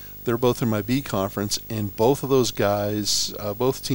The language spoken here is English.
They're both in my B conference, and both of those guys, uh, both